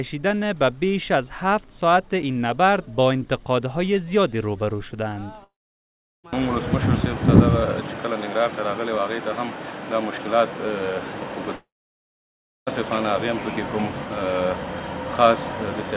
کشیدن به بیش از هفت ساعت این نبرد با انتقادهای زیادی روبرو شدند موږ ولسمشر صاحب ته دغه چې کله ننګرهار ته راغلی و هغې ته هم دا مشکلات ګوته متاسفانه هغې هم پکې کوم خاص داسې